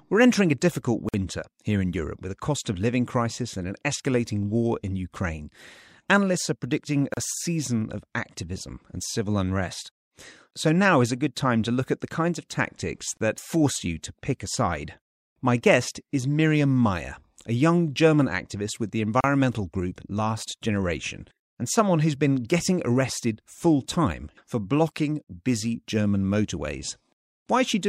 We're entering a difficult winter here in Europe with a cost of living crisis and an escalating war in Ukraine. Analysts are predicting a season of activism and civil unrest. So now is a good time to look at the kinds of tactics that force you to pick a side. My guest is Miriam Meyer, a young German activist with the environmental group Last Generation, and someone who's been getting arrested full time for blocking busy German motorways. Why is she